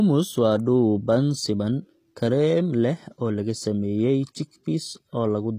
Hummus waa dhuuban siman, kareem leh oo laga sameeyay chickpeas oo lagu